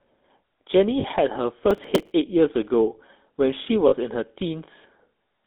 Jenny had her first hit eight years ago when she was in her teens